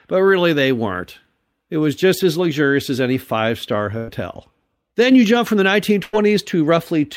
but really they weren't. It was just as luxurious as any five star hotel. Then you jump from the 1920s to roughly